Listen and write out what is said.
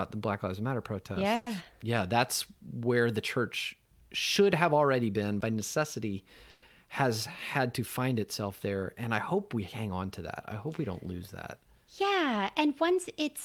the Black Lives Matter protests. Yeah. Yeah, that's where the church should have already been by necessity has had to find itself there. And I hope we hang on to that. I hope we don't lose that. Yeah. And once it's